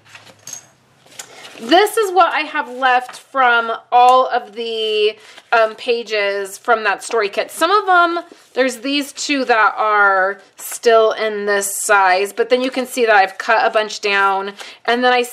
This is what I have left from all of the um, pages from that story kit. Some of them, there's these two that are still in this size, but then you can see that I've cut a bunch down. And then I